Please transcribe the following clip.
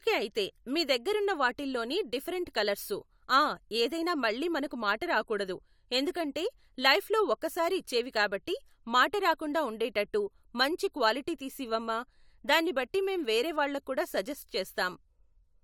Okay అయితే, మీ దగ్గరున్న వాటిల్లోనే డిఫరెంట్ కలర్సు ఆ ఏదైనా మళ్ళీ మనకు మాట రాకూడదు, ఎందుకంటే లైఫ్ లో ఒకసారి ఇచ్చేవి కాబట్టి మాట రాకుండా ఉండేటట్టు మంచి క్వాలిటీ తీసివ్వమ్మా, దాన్నిబట్టి మేం వేరే వాళ్ళక్కూడా సజెస్ట్ చేస్తాం.